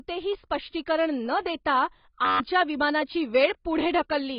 कोणतेही स्पष्टीकरण न देता आमच्या विमानाची वेळ पुढे ढकलली.